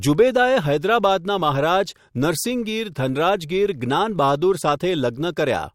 ઝુબેદાએ હૈદરાબાદનાં મહારાજ નરસિંગિર ધનરાજગિર જ્ઞાન બહાદુર સાથે લગ્ન કર્યા.